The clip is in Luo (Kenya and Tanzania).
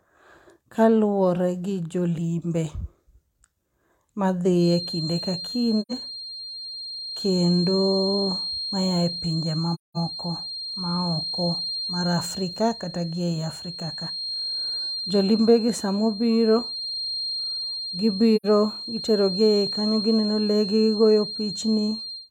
kaluwore gi jolimbe madhiye kinde ka kinde, kendo mayae pinje mamoko maoko mar Afrika kata gi ei Afrika ka. Jolimbegi samobiro, gibiro iterogi e iye kanyo gineno legi gigoyo pichni